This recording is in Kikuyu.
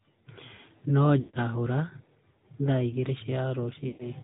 No njarahũra thaa igĩrĩ cia rũcinĩ